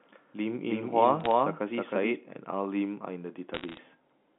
Linn In Hua Sarkasi said and Al Lim are in the database